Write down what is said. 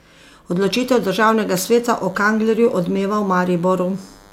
Odločitev državnega sveta o Kanglerju odmeva v Mariboru.